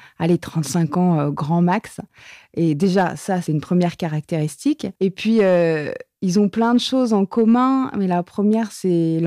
allez, 35 ans euh, grand max. Et déjà, ça, c'est une première caractéristique. Et puis, euh, ils ont plein de choses en commun, mais la première, c'est